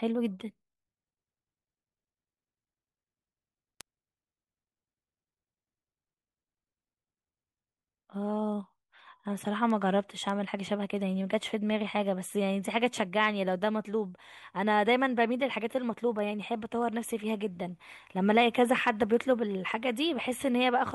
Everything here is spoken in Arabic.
حلو جدا اه انا صراحه ما جربتش اعمل حاجه شبه كده يعني ما جاتش في دماغي حاجه بس يعني دي حاجه تشجعني لو ده مطلوب انا دايما بميل للحاجات المطلوبه يعني احب اطور نفسي فيها جدا لما الاقي كذا حد بيطلب الحاجه دي بحس ان هي بقى